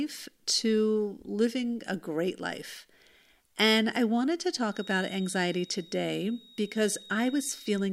to living a great life. And I wanted to talk about anxiety today because I was feeling